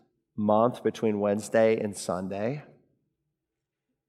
month between Wednesday and Sunday.